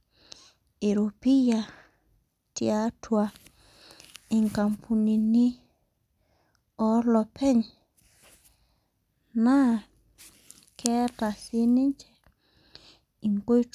eropiya tiatua inkampunini olopeny, naa keata sii ninche inkoitoi